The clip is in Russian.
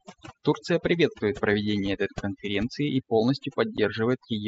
Турция приветствует проведение этой конференции и полностью поддерживает ее